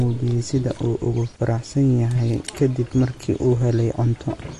muujiyay sida uu ugu faraxsan yahay ka dib markii uu helay cunto.